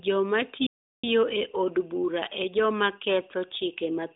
Jo matiyo e od bura e joma ketho chike